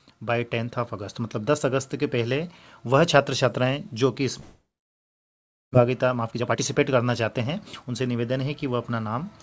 bye tenth of August मतलब 10 अगस्त के पहले वह छात्र छात्राएं जो कि इसमें सहभागिता माफ़ कीजिए पार्टिसिपेट करना चाहते हैं उनसे निवेदन है कि वह अपना नाम